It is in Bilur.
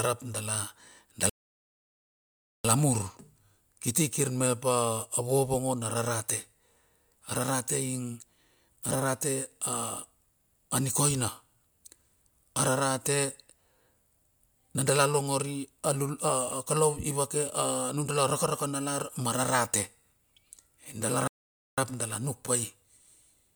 rap dala, dala mur. Kitikir mep a vovonga na rarate. Ararate ing a rarate a aniko ina. Ararate na dala longori a lul a a kolou ivake anundala raka rakanalar ma rarate. Dala rap dala nuk pai.